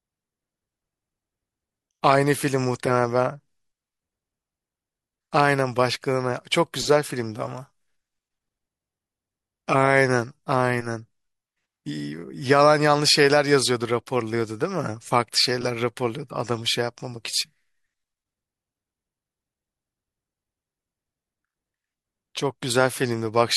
Aynı film muhtemelen. ben- Aynen başkalarına. Çok güzel filmdi ama. Aynen, aynen. Y- Yalan yanlış şeyler yazıyordu, raporluyordu değil mi? Farklı şeyler raporluyordu adamı şey yapmamak için. Çok güzel filmdi. Bak